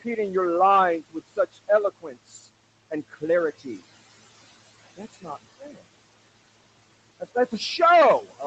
repeating your lines with such eloquence and clarity. That's not prayer. That's, that's a show, all